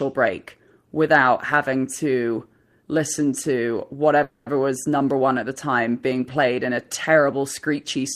break without having to listen to whatever was number one at the time being played in a terrible, screechy